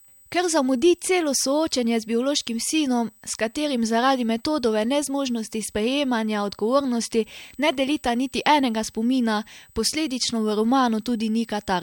Ker zamudi celo soočenje z biološkim sinom, s katerim zaradi Metodove nezmožnosti sprejemanja odgovornosti ne delita niti enega spomina, posledično v romanu tudi ni katarze.